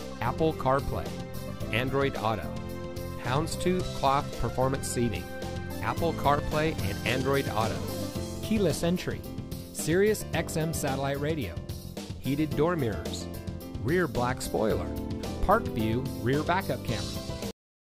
Apple CarPlay, Android Auto, Houndstooth Cloth Performance Seating, Apple CarPlay and Android Auto, Keyless Entry, Sirius XM Satellite Radio, Heated Door Mirrors, Rear Black Spoiler, Park View Rear Backup Camera, Steering